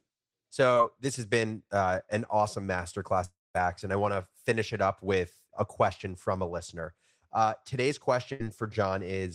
So this has been uh, an awesome masterclass SPACs, and I want to finish it up with a question from a listener. Uh, today's question for John is: